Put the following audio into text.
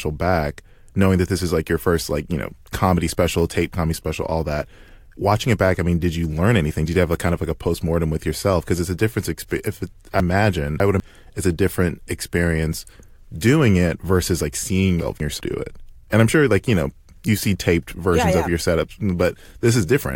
back, knowing that this is like your first like, you know, comedy special, tape comedy special, all that, watching it back, I mean, did you learn anything? Did you have a kind of like a post mortem with yourself? Because it's a different experience. I would imagine it's a different experience doing it versus like seeing yourself do it. And I'm sure like, you know, you see taped versions yeah, yeah. of your setups, but this is different.